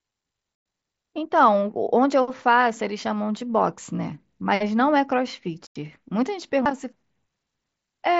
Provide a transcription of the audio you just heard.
Então, o- onde eu faço, eles chamam de boxe, né? Mas não é CrossFit. Muita gente perguntava se